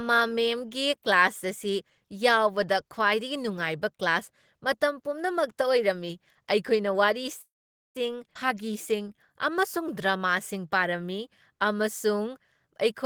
ꯃꯦꯝꯒꯤ ꯀ꯭ꯂꯥꯁ ꯑꯁꯤ ꯌꯥꯎꯕꯗ ꯈ꯭ꯋꯥꯏꯗꯒꯤ ꯅꯨꯡꯉꯥꯏꯕ ꯀ꯭ꯂꯥꯁ ꯃꯇꯝ ꯄꯨꯝꯅꯃꯛꯇ ꯑꯣꯏꯔꯝꯃꯤ꯫ ꯑꯩꯈꯣꯏꯅ ꯋꯥꯔꯤꯁꯤꯡ, ꯐꯥꯒꯤꯁꯤꯡ, ꯑꯃꯁꯨꯡ ꯗ꯭ꯔꯃꯥꯁꯤꯡ ꯄꯥꯔꯝꯃꯤ ꯑꯃꯁꯨꯡ ꯑꯩꯈꯣꯏ